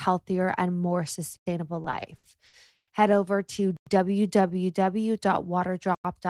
healthier, and more sustainable life. Head over to www.waterdrop.com